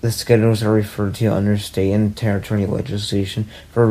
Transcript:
The Schedules are referred to under State and Territory legislation for